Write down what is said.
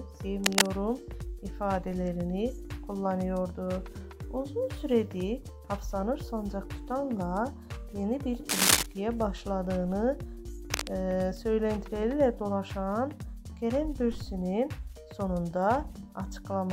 sevmiyorum ifadelerini kullanıyordu. Uzun süredir Hapsanır Sancak Tutan'la yeni bir ilişkiye başladığını e, söylentilerle dolaşan Kerem Bürsin'in sonunda açıklamasını